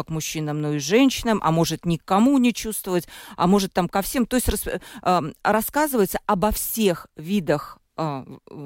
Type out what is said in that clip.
к мужчинам, но и женщинам, а может никому не чувствовать, а может там ко всем. То есть рас, э, рассказывается обо всех видах а,